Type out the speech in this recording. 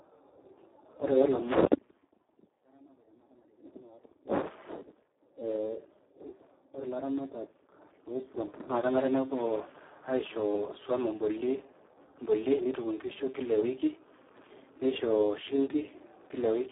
ore toolomon leramatare naa, ore ilaramatak loosuam naa kenare nepuo, aishoo isuam imbolioei, neituku inkishu Kila ewiki, nisho shimpi,,Kila ewiki,